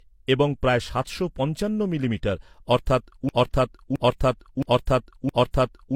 এবং প্রায় সাতশো পঞ্চান্ন মিলিমিটার অর্থাৎ